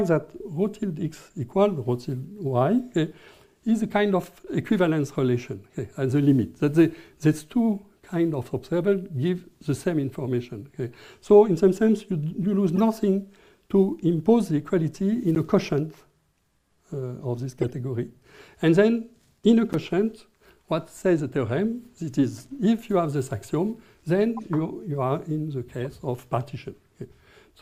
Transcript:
that rho tilde x equal rho tilde y okay, is a kind of equivalence relation okay, at the limit. That the, that's two kind of observable give the same information. Okay. So in some sense, you, you, lose nothing to impose the equality in a quotient uh, of this category. And then in a quotient, what says the theorem? It is if you have this axiom, then you, you are in the case of partition. Okay.